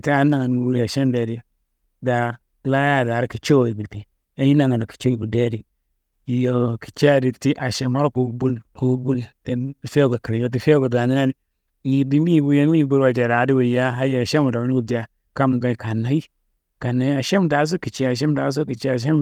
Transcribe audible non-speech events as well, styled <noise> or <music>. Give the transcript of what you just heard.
adi nangando nguri ašembe adi daa layayaro daa kici wo- ye gullei, ayi nangando kici wo- ye wullei adi? Yowo kici adi ti ašemaro <unintelligible> kawu bul tel fekuro kraye. Wote fekuro damina di niyi bimi ye bo yemi ye boro walja daa woyiya hayi ašema dayino wulja, kamma ngaayo kannayi, kannayi ašem daaso kici, ašem daaso kici, ašemmbe